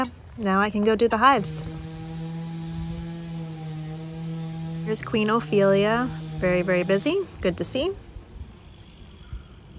now I can go do the hives. Here's Queen Ophelia. Very, very busy. Good to see.